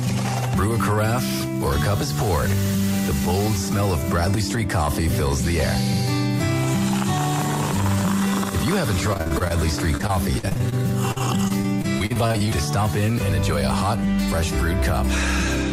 brew a carafe, or a cup is poured, the bold smell of Bradley Street coffee fills the air. If you haven't tried Bradley Street coffee yet, we invite you to stop in and enjoy a hot, fresh brewed cup.